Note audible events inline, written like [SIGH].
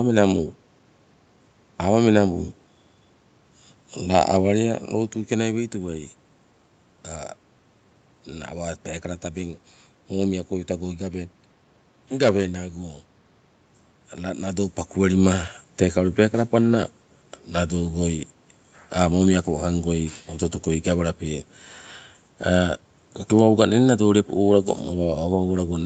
menamu, awa menamu la awalea lotuke nai weitowai [HESITATION] la awa peekala tabeng momiako goi uta goi gaweenago la nado pakuwelima teka ule peekala panna nadogoi, ah momiako wakang goi oto oto koi gawalape. [HESITATION] tewaloga nado owala gong